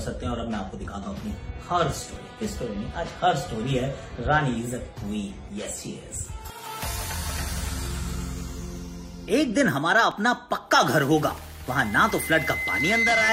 सकते हैं और अब मैं आपको दिखाता हूँ अपनी हर स्टोरी किस स्टोरी में आज हर स्टोरी है Rani is a queen yes एक दिन हमारा अपना पक्का घर होगा वहाँ ना तो फ्लड का पानी अंदर